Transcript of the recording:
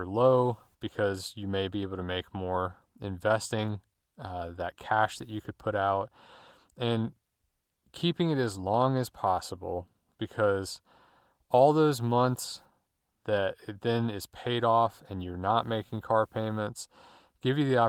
are low because you may be able to make more investing uh, that cash that you could put out and keeping it as long as possible because all those months that it then is paid off and you're not making car payments give you the